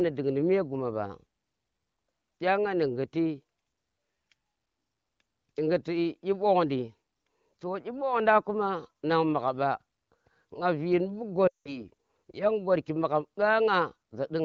ni ding di me guma mba, dya nga ni nguti nu nguti ƙi ɓongdi, to ƙi ɓongda kuma nan magha ɓa nna vi ni ɓu gwarki, yang gwarki magham ƙa nga za ɗi